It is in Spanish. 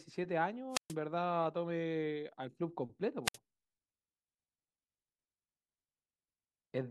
17 años, verdad tome al club completo, po. Es,